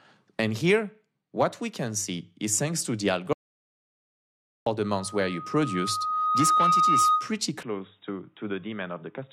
And here, what we can see is thanks to the algorithm, for the months where you produced, this quantity is pretty close to, to the demand of the customer.